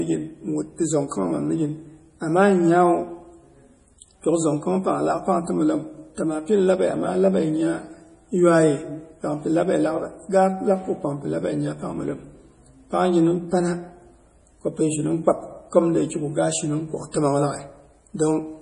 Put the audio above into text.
migin mi wut zongkong min migin ama nyinyawu pyok zongkong pang laaik pang ti milem, ta maa pin laɓe ama laɓe nya yuaiye, pangpi laɓe lak ga gilak kuk pangpi labe nya pang milem. Pangnyinu, panako peishinung kpap komdei kigu ga shinung kogi təmawu laghai dong